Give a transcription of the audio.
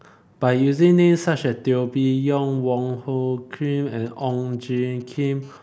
by using name such as Teo Bee Yen Wong Hung Khim and Ong Tjoe Kim